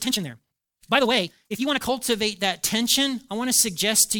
tension there. By the way, if you want to cultivate that tension, I want to suggest to